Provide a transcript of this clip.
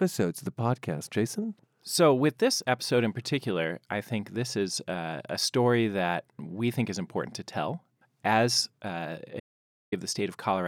episodes of the podcast, Jason? So, with this episode in particular, I think this is uh, a story that we think is important to tell. As uh, an of the state of Colorado,